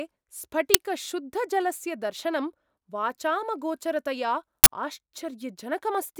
स्फटिकशुद्धजलस्य दर्शनं वाचामगोचरतया आश्चर्यजनकमस्ति।